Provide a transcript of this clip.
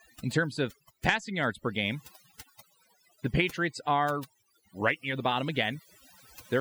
In terms of passing yards per game, the Patriots are right near the bottom again. They're